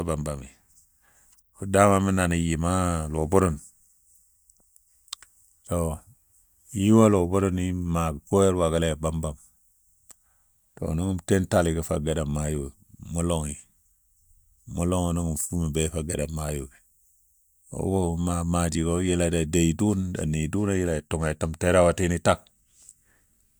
bambami dama mə na nən yɨma lɔ bʊrʊn. To mə yɨ wo lɔ bʊrʊni mə maa koyarwagole bambam to nəngɔ nən ten taligo fou a gadanmayo mə mʊ lɔngi, mə mʊ lɔngɔ nəngɔ mə fu ma be fou a gadanmayoi. Wɔ n maa maajigo yəla ja dai dʊʊn ja ni dʊʊn yəla ja nʊngi a təm terawatini tak,